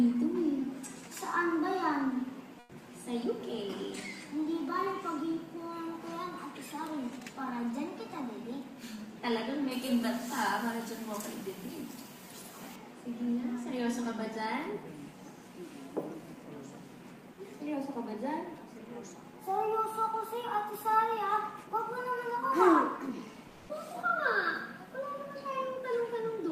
dito eh. Saan ba yan? sa UK. Hindi ba napag-ipunan ko yan at isa rin? Para dyan kita didig. Talagang may kimbat pa para dyan mo ka ididig. Sige na, seryoso ka ba dyan? Seryoso ka ba dyan? Seryoso. Seryoso ko sa'yo, Ate Sari, ha? Huwag mo naman ako, ha? Huwag mo naman tayong tanong